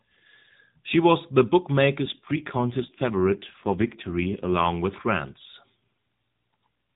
She was the bookmakers' pre-contest favorite for victory along with France.